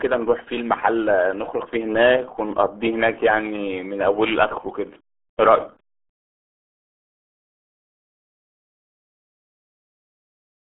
كده نروح فيه المحل آه، نخرج فيه هناك ونقضيه هناك يعني من أوله لآخره كده إيه رأيك؟